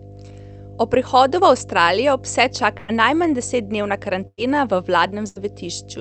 Ob prihodu v Avstralijo pse čaka najmanj desetdnevna karantena v vladnem zavetišču.